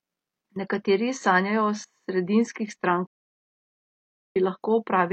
Nekateri sanjajo o sredinskih strankah, bi lahko opravile